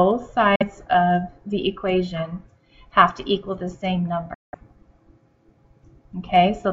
both sides of the equation have to equal the same number. Okay, so